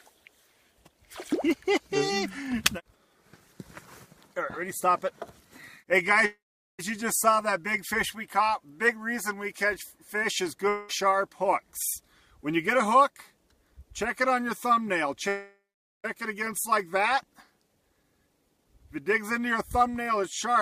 right, ready? Stop it. Hey guys, you just saw that big fish we caught. Big reason we catch fish is good sharp hooks. When you get a hook, check it on your thumbnail. Check it against like that digs into your thumbnail, it's sharp.